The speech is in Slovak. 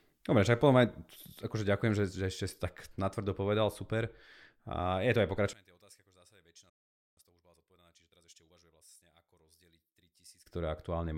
Dobre, však poviem aj, akože ďakujem, že, že ešte si tak natvrdo povedal, super. A je to aj pokračovanie tej otázky, akože v zásade väčšina z toho už bola zodpovedaná, čiže teraz ešte uvažuje vlastne, ako rozdeliť 3000, ktoré aktuálne